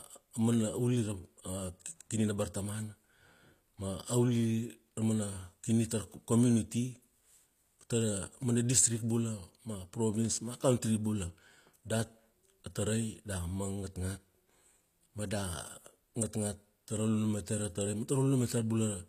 aumana auli ra kini na bartamana, ma auli ra umana kini tara kominiti, tara mana distrrik bula ma provins ma country bula, dat a tarai da manga ngatngat ma da ngatngat tara luaina matai ra tarai ma tara luai na matai bula